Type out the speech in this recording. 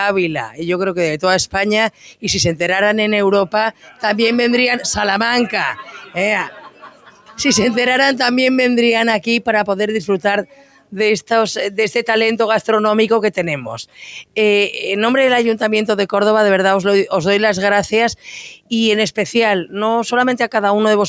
Ávila y yo creo que de toda España y si se enteraran en Europa también vendrían Salamanca. Eh. si se enteraran también vendrían aquí para poder disfrutar de, estos, de este talento gastronómico que tenemos. Eh, en nombre del Ayuntamiento de Córdoba, de verdad os, doy las gracias y en especial, no solamente a cada uno de